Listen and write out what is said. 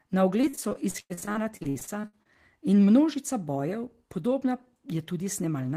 Na ogled so izklesana telesa in množica bojev, podobna je tudi snemalna